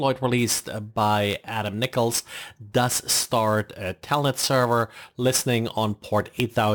released by Adam Nichols does start a Telnet server listening on port